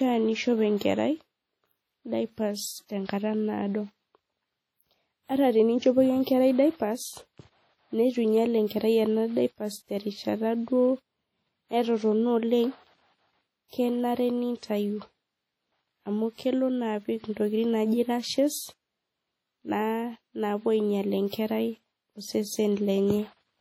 nishop enkerai dipers tenkata naadoata teninchopoki enkerai dipers nituinyal enkerai dipers neaku netotona oleng na kenare nintau amu kelo na apik ntokitin nijo napuo ainyel enkerai osesen lenye.